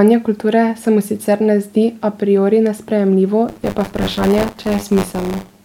kulture se mu sicer ne zdi a priori nesprejemljivo, je pa vprašanje, če je smiselno.